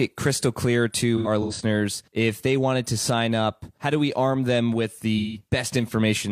it crystal clear to our listeners, if they wanted to sign up, how do we arm them with the best information